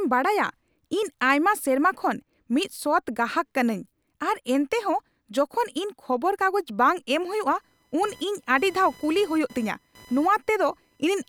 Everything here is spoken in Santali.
ᱵᱟᱰᱟᱭ, ᱤᱧ ᱟᱭᱢᱟ ᱥᱮᱨᱢᱟ ᱠᱷᱚᱱ ᱢᱤᱫ ᱥᱚᱛ ᱜᱟᱦᱟᱠ ᱠᱟᱹᱱᱟᱹᱧ , ᱟᱨ ᱮᱱᱴᱮᱦᱚᱸ ᱡᱚᱠᱷᱚᱱ ᱤᱧ ᱠᱷᱚᱵᱚᱨ ᱠᱟᱜᱚᱡ ᱵᱟᱝ ᱮᱢ ᱦᱩᱭᱩᱜᱼᱟ ᱩᱱ ᱤᱧ ᱟᱹᱰᱤ ᱫᱷᱟᱣ ᱠᱩᱞᱤ ᱦᱩᱭᱩᱜ ᱛᱤᱧᱟᱹ ᱱᱚᱣᱟ ᱛᱮᱫᱚ ᱤᱧᱤᱧ